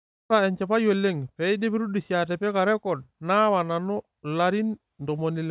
Kaata enchipai oleng' peidip Rudisha atipika rekod naawa nanu ilarin